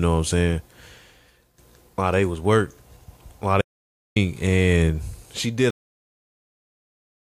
know what I'm saying? While they was work, while they working, and she did